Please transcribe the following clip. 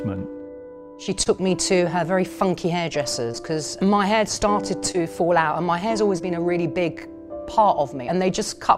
She took me to her very funky hairdressers because my hair started to fall out and my hair's always been a really big part of me. And they just cut